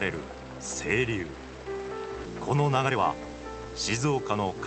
れる清流この流れは静岡の